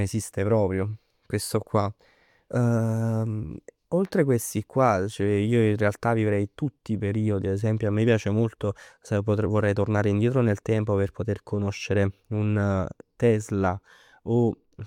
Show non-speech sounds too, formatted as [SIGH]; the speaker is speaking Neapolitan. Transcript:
esiste proprio questo qua. [HESITATION] Oltre questi qua io vivrei tutti i periodi, ad esempio a me piace molto, vorrei tornare indietro nel tempo per poter conoscere un Tesla, o